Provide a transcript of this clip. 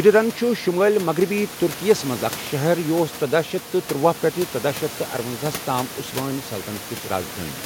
Edirne چھُ شُمٲلؠ مَغرَبی تُرکی یَس مَنٛز اَکھ شَہَر یہِ اوس ژۄداہ شیتھ ترُۄاہ پؠٹھٕ ژۄداہ شیتھ ارۄنزَاہ تام عُثمٲنؠ سَلطَنتٕچ راز دٲنؠ